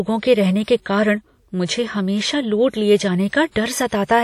लोगों के रहने के कारण मुझे हमेशा लूट लिए जाने का डर सताता